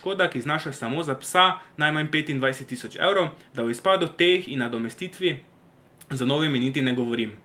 škoda, ki znaša samo za psa najmanj petindvajset tisoč evrov, da o izpadu teh in nadomestitvi z novimi niti ne govorim.